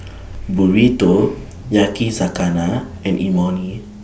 Burrito Yakizakana and Imoni